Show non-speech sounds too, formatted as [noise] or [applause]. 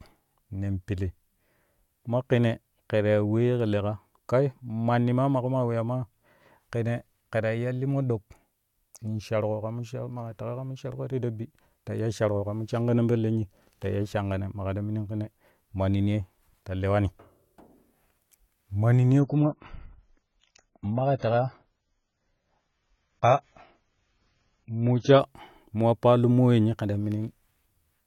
nen pili kuma ƙine, ƙir wee ƙɛ leƙa kai manni maa maƙo ma weya maa ƙir kɛ ta iya li mundok sharko ka ma shar kamo sharƙo ta bi ti iya sharƙo ka mo shaan neƙen po lenni ta iya shaaneƙen maƙa ta minin ƙenei manni niyoi ta lewani [noise] manni niyoi kuma maƙe teƙa ka mo sha mo wa paalu moo yenni kɛ ta minin